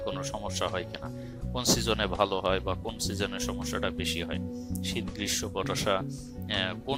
কোনো সমস্যা হয় কিনা কোন সিজনে ভালো হয় বা কোন সিজনে সমস্যাটা বেশি হয় শীত গ্রীষ্ম বর্ষা কোন